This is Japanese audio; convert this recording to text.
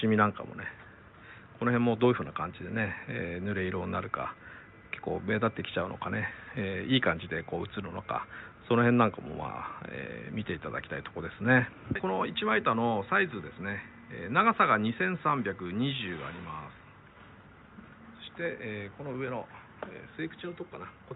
みなんかもねこの辺もどういう風な感じでね、えー、濡れ色になるか結構目立ってきちゃうのかね、えー、いい感じでこう映るのかその辺なんかもまあ、えー、見ていただきたいとこですねこの一枚板のサイズですね、え長さが2320ありますで、えー、この上の、えー、末口のとこかなこ